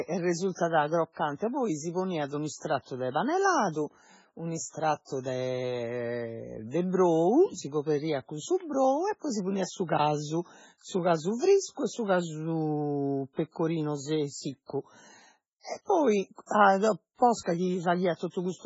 resultat croccante poi si poniat un'istratu de pane ladu, un'istratu de brou, si coberiat cun su brou poi si poniat su casu, su casu friscu e su casu pecorino se siccu, e poi posca chi faghias totu custos